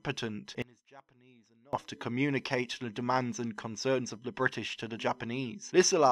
competent in enough to communicate the demands and concerns of the British to the Japanese. This